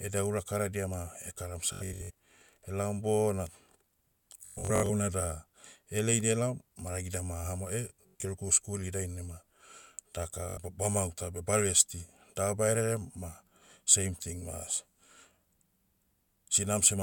edia ura karadia ma, ekaram saidiai. Elaom bona, hora gauna da, eleidi elaom, maragidia ma ahamao eh, kerukeru skuli dainai ma, daka ba- bamauta beh baresti. Daba rerem ma, same thing ma, s- sinam sema